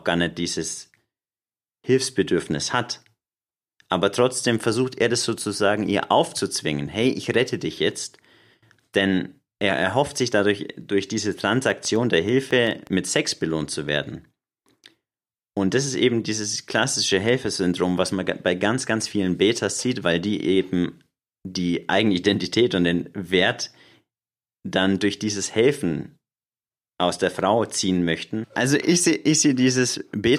gar nicht dieses Hilfsbedürfnis hat. Aber trotzdem versucht er das sozusagen ihr aufzuzwingen. Hey, ich rette dich jetzt. Denn er erhofft sich dadurch, durch diese Transaktion der Hilfe mit Sex belohnt zu werden. Und das ist eben dieses klassische Helfersyndrom, was man bei ganz, ganz vielen Betas sieht, weil die eben die Eigenidentität und den Wert dann durch dieses Helfen aus der Frau ziehen möchten. Also ich sehe ich sehe dieses